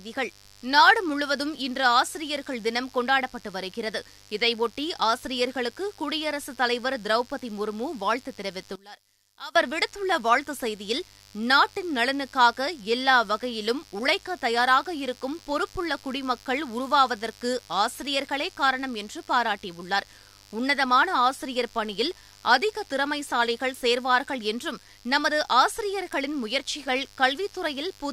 செய்திகள் நாடு முழுவதும் இன்று ஆசிரியர்கள் தினம் கொண்டாடப்பட்டு வருகிறது இதையொட்டி ஆசிரியர்களுக்கு குடியரசுத் தலைவர் திரௌபதி முர்மு வாழ்த்து தெரிவித்துள்ளார் அவர் விடுத்துள்ள வாழ்த்து செய்தியில் நாட்டின் நலனுக்காக எல்லா வகையிலும் உழைக்க தயாராக இருக்கும் பொறுப்புள்ள குடிமக்கள் உருவாவதற்கு ஆசிரியர்களே காரணம் என்று பாராட்டியுள்ளார் உன்னதமான ஆசிரியர் பணியில் அதிக திறமைசாலிகள் சேர்வார்கள் என்றும் நமது ஆசிரியர்களின் முயற்சிகள் கல்வித்துறையில்